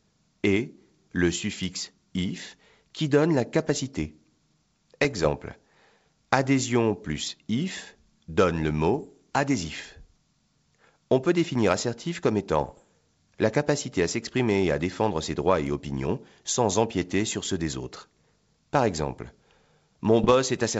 et le suffixe if qui donne la capacité. Exemple Adhésion plus if donne le mot adhésif. On peut définir assertif comme étant la capacité à s'exprimer et à défendre ses droits et opinions sans empiéter sur ceux des autres. Par exemple, mon boss est